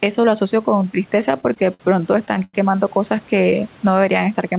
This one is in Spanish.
eso lo asocio con tristeza porque de pronto están quemando cosas que no deberían estar